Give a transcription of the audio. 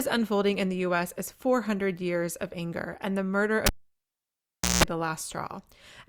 is unfolding in the US is 400 years of anger, and the murder of the last straw.